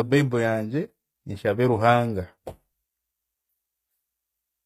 bibo yangye, nshabe Ruhanga.